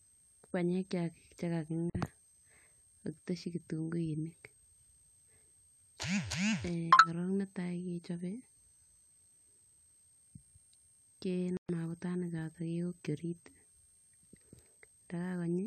panyek chekakinga kokiteshi kitumguinik eeh korong netai kechobe kenome abutanik ak keyoi orit ndakakonyi